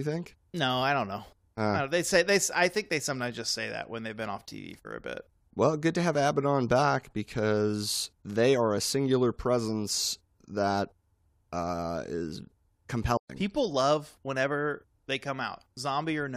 think? No, I don't know. Uh, they say they. I think they sometimes just say that when they've been off TV for a bit. Well, good to have Abaddon back because they are a singular presence that uh, is compelling. People love whenever they come out, zombie or